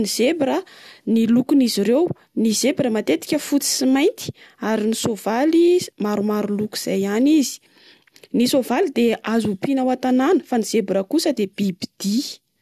ny zebra a, ny lokon'izy ireo. Ny zebra matetika fotsy sy mainty, ary ny soavaly maromaro loko izay ihany izy. Ny soavaly dia azo ompiana ao an-tanàna fa ny zebra kosa dia bibidia.